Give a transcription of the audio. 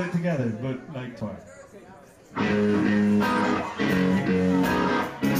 it together, but like apart.